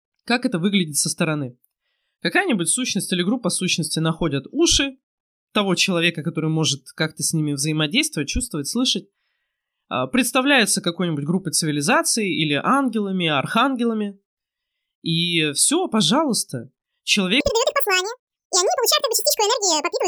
как это выглядит со стороны. Какая-нибудь сущность или группа сущности находят уши того человека, который может как-то с ними взаимодействовать, чувствовать, слышать. А, Представляется какой-нибудь группой цивилизаций или ангелами, архангелами. И все, пожалуйста. Человек передает их послание, и они получают как бы частичку энергии, подпитываются